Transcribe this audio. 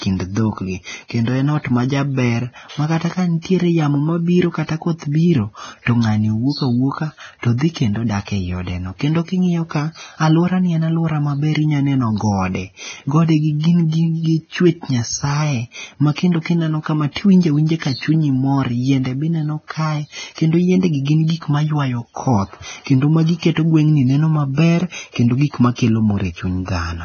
kind dhok gi. Kendo en ot majaber makata ka nitiere yamo mabiro kata koth biro to ng'ani wuok awuoka to dhi kendo dak e yi odeno. Kendo king'iyo ka aluora ni en aluora maber inyaneno gode. Gode gi gin chwech nyasaye makendo kneno kama tiwinjo awinja ka chunyi mor. Yiende be ineno kae kendo yiende gi gin gik maywayo koth kendo magi keto gweng' ni neno maber kendo gik makelo mor e chuny dhano.